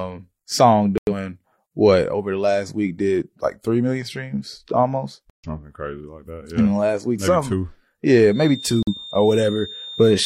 song doing what over the last week did like three million streams almost something crazy like that. Yeah. In the last week, maybe something. Two. Yeah, maybe two or whatever. But